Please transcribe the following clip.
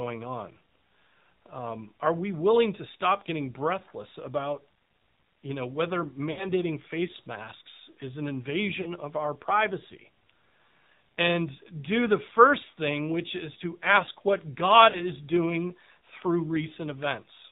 going on. Um, are we willing to stop getting breathless about you know whether mandating face masks is an invasion of our privacy and do the first thing which is to ask what god is doing through recent events